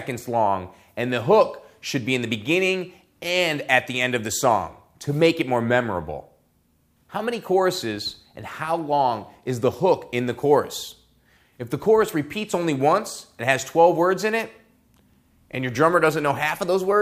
seconds long, and the hook should be in the beginning and at the end of the song to make it more memorable. How many choruses and how long is the hook in the chorus? If the chorus repeats only once and has 12 words in it, and your drummer doesn't know half of those